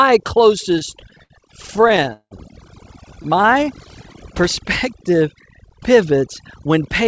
closest friend. My perspective pivots when